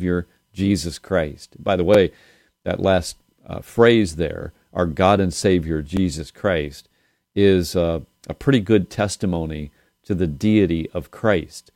Jesus Christ. By the way, that last uh, phrase there, our God and Savior, Jesus Christ, is a, a pretty good testimony to the deity of Christ,